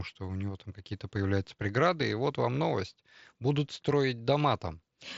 что у него там какие-то появляются преграды, и вот вам новость. Будут строить дома там.